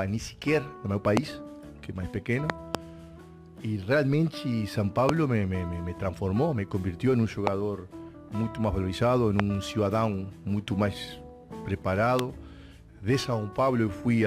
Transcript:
ni siquiera en mi país, que es más pequeño, y realmente San Pablo me, me, me, transformó, me convirtió en un jugador mucho más valorizado, en un ciudadano mucho más preparado. De San Pablo fui